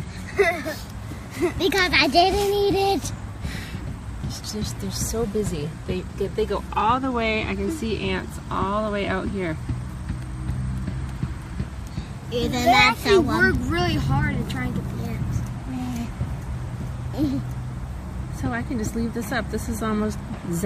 because I didn't eat it. They're, they're so busy. They get, they go all the way. I can see ants all the way out here. they actually work really hard trying to get ants. so I can just leave this up. This is almost